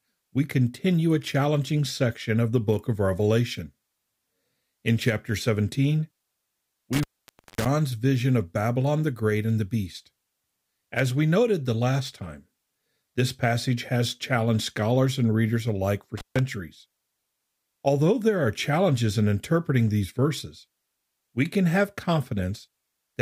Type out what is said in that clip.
we continue a challenging section of the book of Revelation. In chapter 17, we John's vision of Babylon the Great and the Beast. As we noted the last time, this passage has challenged scholars and readers alike for centuries. Although there are challenges in interpreting these verses, we can have confidence